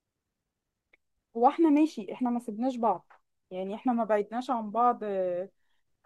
هو احنا ماشي احنا ما سيبناش بعض يعني احنا ما بعدناش عن بعض آه،